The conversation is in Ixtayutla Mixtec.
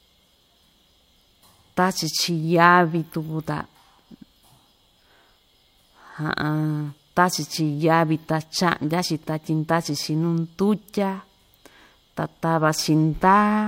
tachi‑chi yavi tuku ta tachi‑chi yavi ta cha'ndya‑chi ta tyindachin‑chi nu ndutya ta tava‑chi ndaa